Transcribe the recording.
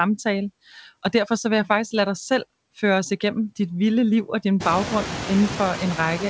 samtale. Og derfor så vil jeg faktisk lade dig selv føre os igennem dit vilde liv og din baggrund inden for en række